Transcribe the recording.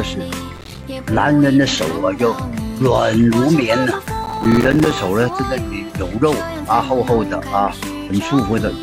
是，男人的手啊，又软如棉呐；女人的手呢，真的有肉啊，厚厚的啊，很舒服的。